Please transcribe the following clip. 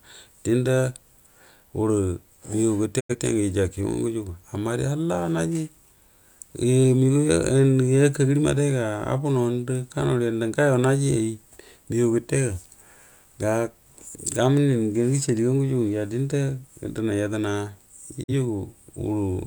ndəndə huru məgaw grtə gətə ngwə gəjje kui ngwə gujugu naji megaw yakagəri madəgayga abuno, andə, kanuri yan gawo naji an nəgand gəte ga gamu nin gyən gəce ali gagu ngwə gəjugu gra dəndə damu yədəna yrkug huru